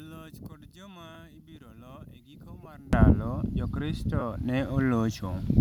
Joloch kod joma ibiro lo e giko mar ndalo, jokristo ne olocho